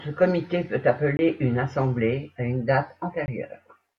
le comité peut appeler une assemblée à une date antérieure.